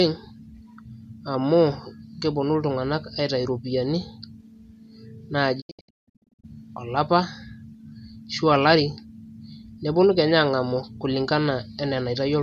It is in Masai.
amu keponu iltung'anak aitayu iropiyiani naaji olapa ashu olari neponu kenya aang'amu kulingana enaa enaitayuo